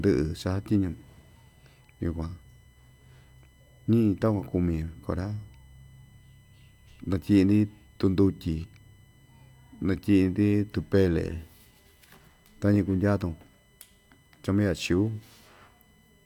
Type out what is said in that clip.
tandɨ'ɨ cha satyiñu yukuan ñi'i takuan kumi kora natyi'i‑ndi tundutyi natyi'i‑ndi tupele tañi kundya‑tun chamaya'a chiu